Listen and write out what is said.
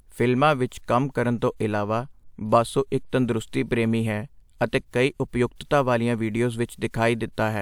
ਫ਼ਿਲਮਾਂ ਵਿੱਚ ਕੰਮ ਕਰਨ ਤੋਂ ਇਲਾਵਾ, ਬਾਸੂ ਇੱਕ ਤੰਦਰੁਸਤੀ ਪ੍ਰੇਮੀ ਹੈ ਅਤੇ ਕਈ ਉਪਯੁਕਤਤਾ ਵਾਲੀਆਂ ਵੀਡੀਓਜ਼ ਵਿੱਚ ਦਿਖਾਈ ਦਿੱਤਾ ਹੈ।